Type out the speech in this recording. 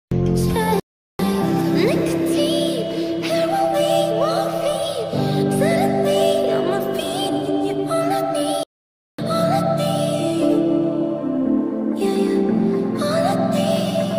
Stop.